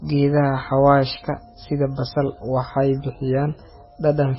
Geedaha xawaashka sida basal waxay bixiyaan dhadhan